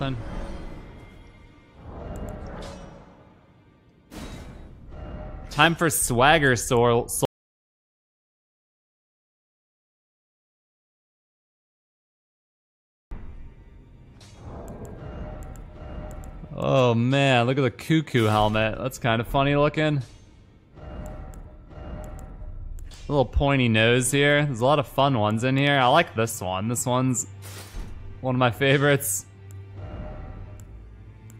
Time for Swagger soul Souls Oh man, look at the cuckoo helmet. That's kind of funny looking. A little pointy nose here. There's a lot of fun ones in here. I like this one. This one's one of my favorites.